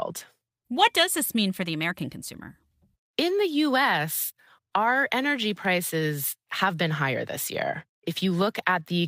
world. What does this mean for the American consumer? In the US, our energy prices have been higher this year. If you look at the